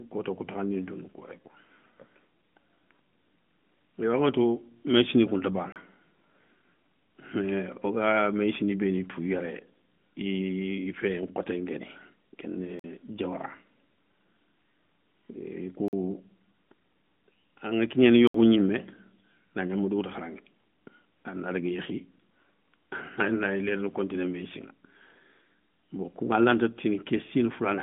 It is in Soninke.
koto kou takhandintona kouwayi. Yo aŋatou méyssini kounta bana, woga meyssini béni tou yéré i féyé nkhoté nguéni, kéni diawara, i kou aŋa kignéné yeukhou gnimé nagna ma dougouta kharaŋé, a na daga yékhi, a na yilé riini continé meyssi bon kouŋa a lanta tini ké sini foulani